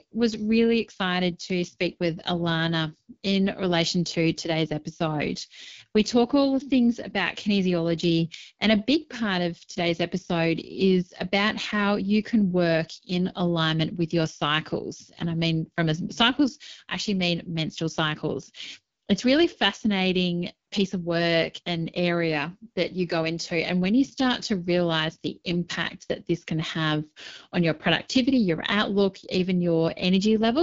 was really excited to speak with Alana in relation to today's episode. We talk all the things about kinesiology, and a big part of today's episode is about how you can work in alignment with your cycles. And I mean, from as cycles, I actually mean menstrual cycles it's really fascinating piece of work and area that you go into and when you start to realize the impact that this can have on your productivity your outlook even your energy levels